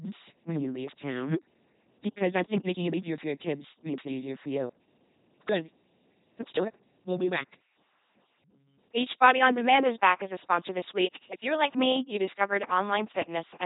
kids when you leave town, because I think making it easier for your kids makes it easier for you. Good. Let's do it. We'll be back. Beachbody On Demand is back as a sponsor this week. If you're like me, you discovered online fitness as